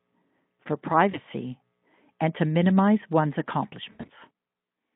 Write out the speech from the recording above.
for privacy, and to minimize one's accomplishments.